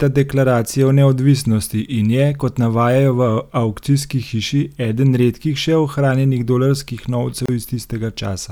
deklaracije o neodvisnosti in je, kot navajajo v avkcijski hiši, eden redkih še ohranjenih dolarskih novcev iz tistega časa.